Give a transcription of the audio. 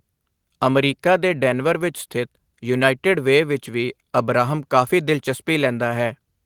America ਦੇ Denver ਵਿੱਚ ਸਥਿਤ ਯੂਨਾਈਟਿਡ ਵੇਅ ਵਿੱਚ ਵੀ ਅਬਰਾਹਾਮ ਕਾਫ਼ੀ ਦਿਲਚਸਪੀ ਲੈਂਦਾ ਹੈ।